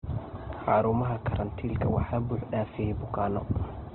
Xarumaha karantiilka waxaa buux dhaafiyay bukaanno.